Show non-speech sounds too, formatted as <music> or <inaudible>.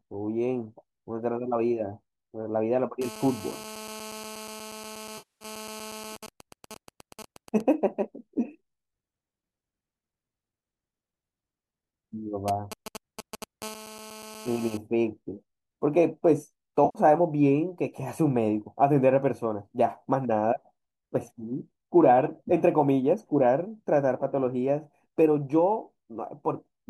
todo bien. ¿Cómo te trata la vida? Pues, La vida la pone el fútbol. <laughs> Sí, papá, en efecto. Porque, pues, todos sabemos bien que qué hace un médico, atender a personas, ya, más nada. Pues sí, curar, entre comillas, curar, tratar patologías. Pero yo, no, por